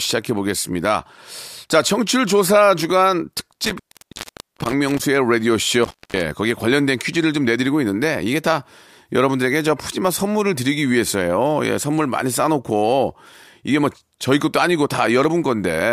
시작해 보겠습니다. 자, 청취율 조사 주간 박명수의 라디오쇼. 예, 거기에 관련된 퀴즈를 좀 내드리고 있는데, 이게 다 여러분들에게 저 푸짐한 선물을 드리기 위해서예요. 예, 선물 많이 쌓아놓고 이게 뭐 저희 것도 아니고 다 여러분 건데,